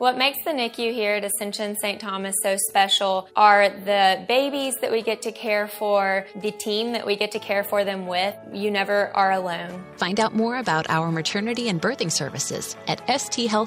What makes the NICU here at Ascension St. Thomas so special are the babies that we get to care for, the team that we get to care for them with. You never are alone. Find out more about our maternity and birthing services at